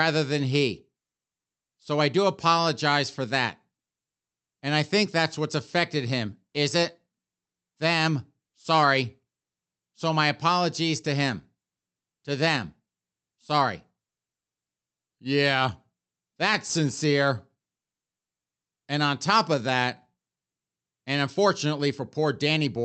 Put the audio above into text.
rather than he. So I do apologize for that. And I think that's what's affected him, is it? Them. Sorry. So my apologies to him. To them. Sorry. Yeah, that's sincere. And on top of that, and unfortunately for poor Danny boy